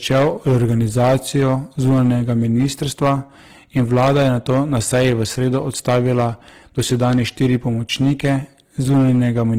začel reorganizacijo zunanjega ministrstva in vlada je nato na seji v sredo odstavila dosedanje štiri pomočnike zunanjega